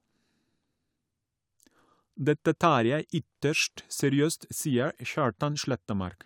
Dette tar jeg ytterst seriøst, sier Kjartan Slettemark.